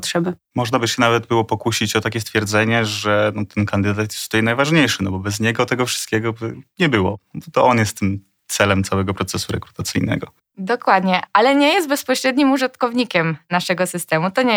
potrzeby. Można by się nawet było pokusić o takie stwierdzenie, że no, ten kandydat jest tutaj najważniejszy, no bo bez niego tego wszystkiego by nie było. To on jest tym celem całego procesu rekrutacyjnego. Dokładnie, ale nie jest bezpośrednim użytkownikiem naszego systemu. To nie